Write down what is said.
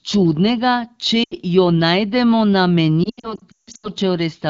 čudnega, če jo najdemo na meniju tisočev